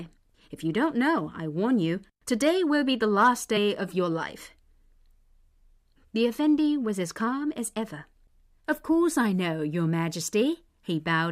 If you don't know, I warn you, today will be the last day of your life. The Effendi was as calm as ever. Of course I know, Your Majesty, he bowed